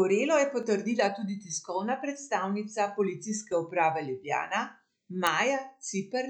zagorelo, je potrdila tudi tiskovna predstavnica Policijske uprave Ljubljana Maja Ciperle